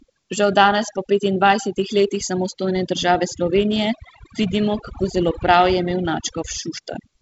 Žal danes, po petindvajsetih letih samostojne države Slovenije, vidimo, kako zelo prav je imel nadškof Šuštar.